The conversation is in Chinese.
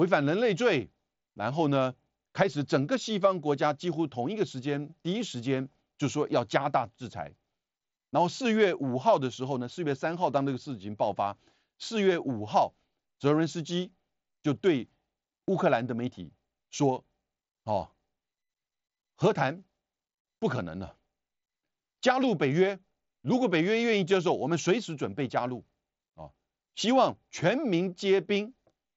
反人类罪，然后呢，开始整个西方国家几乎同一个时间，第一时间就说要加大制裁。然后四月五号的时候呢，四月三号当这个事情爆发，四月五号，泽伦斯基就对乌克兰的媒体说：“哦，和谈。”不可能的，加入北约，如果北约愿意接受，我们随时准备加入，啊，希望全民皆兵，